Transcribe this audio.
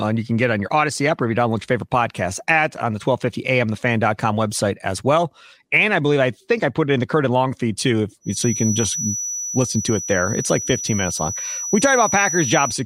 uh, and you can get on your Audacy app or if you download your favorite podcast at on the 1250am, thefan.com website as well. And I believe, I think I put it in the Curd and Long feed too, if, so you can just listen to it there. It's like 15 minutes long. We talked about Packers job